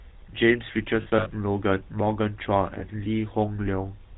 James Richardson Logan Morgan Chua and Lee Hoon Leong